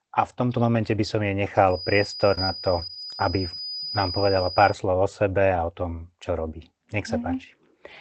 A v tomto momente by som jej nechal priestor na to, aby nám povedala pár slov o sebe a o tom, čo robí. Nech sa mm -hmm.